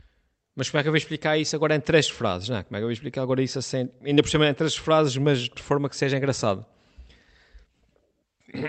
Mas como é que eu vou explicar isso agora em três frases, não é? Como é que eu vou explicar agora isso assim, ainda por cima em três frases, mas de forma que seja engraçado?